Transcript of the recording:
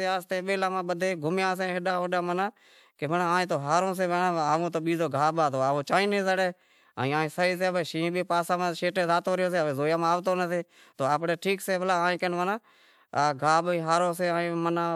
آہستے بیلاں ماہ بدہے گھومیا سے ہیڈاں ہوڈاں من کہ آئیں تو ہاروں سے آویں تو بیزو گاہ باہ تو چائیں ناں زڑے ائیں شینہں بھی شیٹے ماں زاتو رہیو سے زویا ماہ آوتو نا سے تو آنپڑے ٹھیک سے کہ آئیں کن بھلاں گاہ بھی ہارو سے ہنڑ